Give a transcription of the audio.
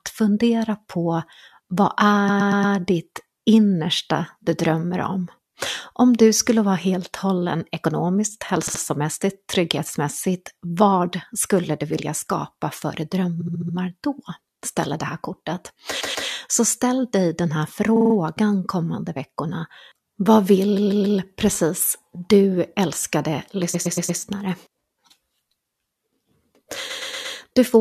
fundera på vad är ditt innersta du drömmer om? Om du skulle vara helt hållen ekonomiskt, hälsomässigt, trygghetsmässigt, vad skulle du vilja skapa för drömmar då? Ställa det här kortet. Så ställ dig den här frågan kommande veckorna. Vad vill precis du älskade lyssnare? Du får